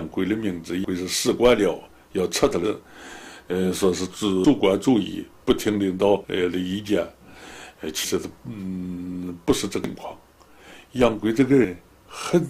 贵的名字，贵是死官僚，要撤他的职，呃，说是主主观主义，不听领导呃的意见，呃，其实嗯不是这个情况。杨贵这个人呢，很